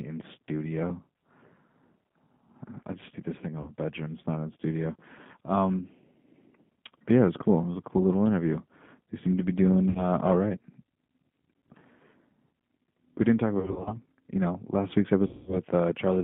in studio. I just do this thing in bedroom. It's not in studio. Um, but yeah, it was cool. It was a cool little interview. They seem to be doing uh, all right. We didn't talk very long you know, last week's episode with uh, Charlie